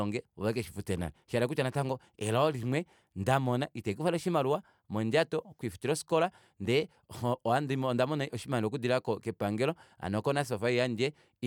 velihonge voo vekeshifute nale shahala okutya natango elao linene ndamona itaikufa vali oshimaliwa mondjato okulifutila ofikola ndee ondamona oshimaliwa okudilila kepangelo hano konasfaf oyo haiyandje